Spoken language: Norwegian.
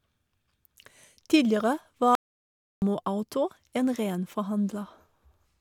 Tidligere var Auto en ren forhandler.